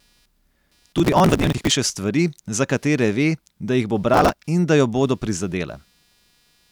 Tudi on v dnevnikih piše stvari, za katere ve, da jih bo brala in da jo bodo prizadele.